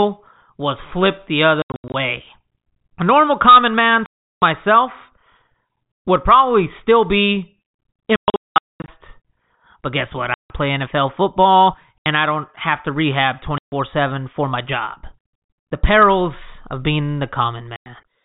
was flipped the other way. A normal common man myself would probably still be immobilized. But guess what? I play NFL football and I don't have to rehab 24 7 for my job. The perils of being the common man.